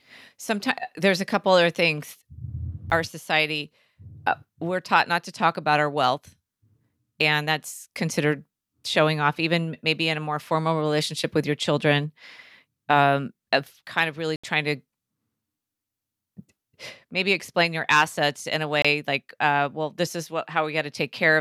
sometimes there's a couple other things our society uh, we're taught not to talk about our wealth, and that's considered showing off, even maybe in a more formal relationship with your children. Um, of kind of really trying to maybe explain your assets in a way like uh, well this is what how we got to take care of